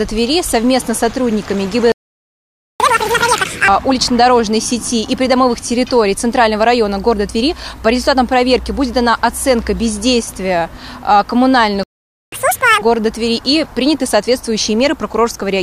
Твери совместно с сотрудниками ГИБДД была проведена проверка э, улично-дорожной сети и придомовых территорий Центрального района города Твери. По результатам проверки будет дана оценка бездействия э, коммунальных служб э, города Твери и приняты соответствующие меры прокурорского